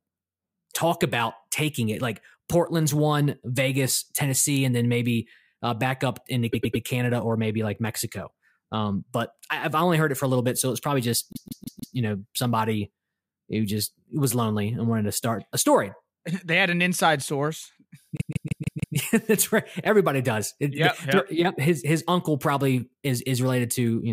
talk about taking it. Like Portland's one, Vegas, Tennessee, and then maybe uh, back up into Canada or maybe like Mexico. Um, but I, have only heard it for a little bit, so it's probably just you know somebody who just was lonely and wanted to start a story. They had an inside source that's right. Everybody does. Yeah. yep, yep. His his uncle probably is is related to you